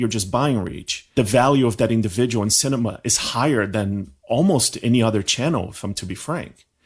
you're just buying reach. The value of that individual in cinema is higher than almost any other channel, if I'm to be frank.